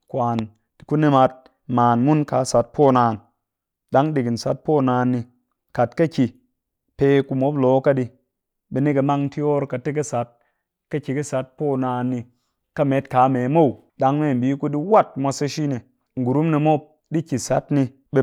kwan ku nimat man mun kaa sat poo naan. Ɗang ɗigin sat poo naan ni, kat ka ki pe ku mop lo ka ɗii ɓe ni ka mang kyor ka te ƙɨ sat ƙɨ ki sat poo naan ni ka met kaa mee muw ɗang membii ku ɗi wat mwase shi ne ngurum ni mop ɗi ki sat ni ɓe